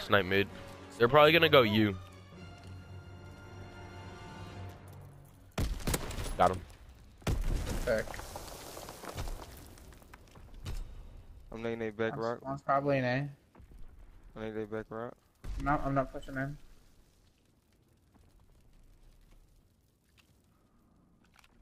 night mid. They're probably gonna go you. Got him. Back. I'm needing a back I'm, rock. One's probably an A. I need a back rock. No, I'm not pushing in.